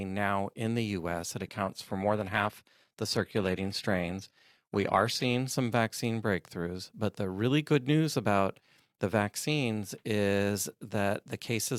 now in the US. It accounts for more than half the circulating strains. We are seeing some vaccine breakthroughs, but the really good news about the vaccines is that the cases